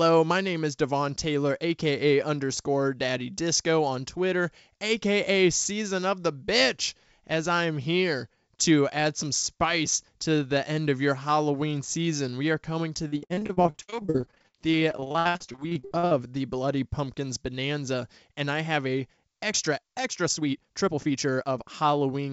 My name is Devon Taylor, aka underscore Daddy Disco on Twitter, aka Season of the Bitch, as I am here to add some spice to the end of your Halloween season. We are coming to the end of October, the last week of the Bloody Pumpkins Bonanza, and I have a extra, extra sweet triple feature of Halloween